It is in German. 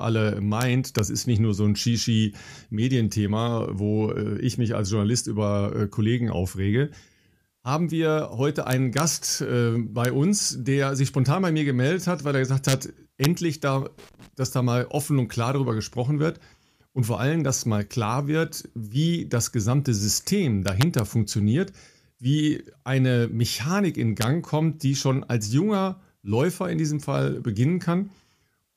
alle meint. Das ist nicht nur so ein Shishi-Medienthema, wo äh, ich mich als Journalist über äh, Kollegen aufrege. Haben wir heute einen Gast äh, bei uns, der sich spontan bei mir gemeldet hat, weil er gesagt hat, endlich da, dass da mal offen und klar darüber gesprochen wird und vor allem, dass mal klar wird, wie das gesamte System dahinter funktioniert, wie eine Mechanik in Gang kommt, die schon als junger Läufer in diesem Fall beginnen kann